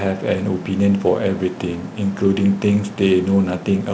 have an opinion for everything including things they know nothing